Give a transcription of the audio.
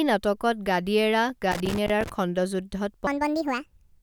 নাটকত গাদী এৰা গাদী নেৰাৰ খণ্ডযুদ্ধত পণবন্দী হোৱা